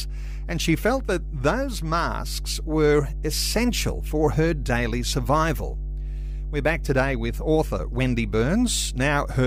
and she felt that those masks were essential for her daily survival. We're back today with author Wendy Burns. Now, her